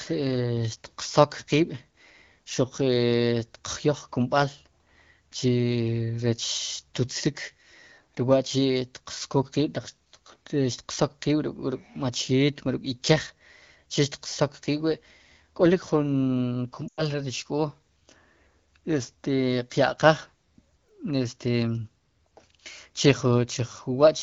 i xtiq zok qiib' xuq xtiq jyoj kumb'al chi rech tutz rik ri wa'chi' xtiq skook qiib' xtiq sok qiib' ruk' macheet o ruk ikej che xtiq sok qiib'wi' k'olik jun kumb'al re ri xk'oo este qya'qaaj chiju chiju wa'chi'